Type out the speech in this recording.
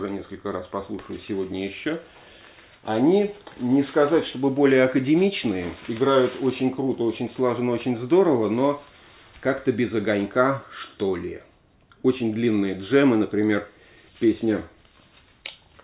несколько раз послушаю сегодня еще – они, не сказать, чтобы более академичные, играют очень круто, очень слаженно, очень здорово, но как-то без огонька, что ли. Очень длинные джемы, например, песня